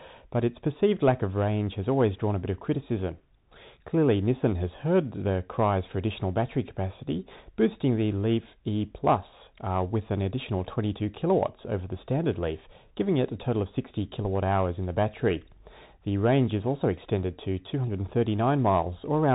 But its perceived lack of range has always drawn a bit of criticism. Clearly, Nissan has heard the cries for additional battery capacity, boosting the Leaf E Plus uh, with an additional 22 kilowatts over the standard Leaf, giving it a total of 60 kilowatt hours in the battery. The range is also extended to 239 miles, or